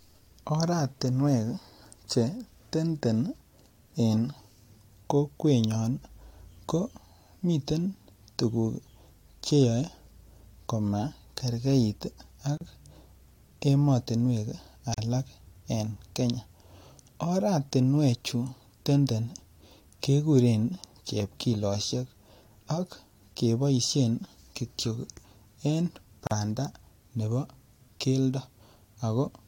Oratinwek che tenden en kokwenyon i ,ko miten tuguk che yae ko makerkeit ak ematunwek alak en Kenya. Oratunwechutok tenden kekuren chepkiloshek ak kepaishen kityo en panda nepo geldo ako